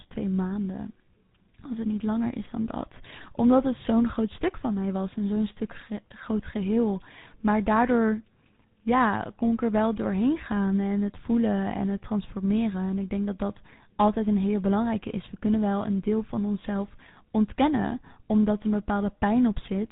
twee maanden. Als het niet langer is dan dat. Omdat het zo'n groot stuk van mij was en zo'n stuk groot geheel. Maar daardoor ja, kon ik er wel doorheen gaan en het voelen en het transformeren. En ik denk dat dat altijd een hele belangrijke is. We kunnen wel een deel van onszelf ontkennen, omdat er een bepaalde pijn op zit,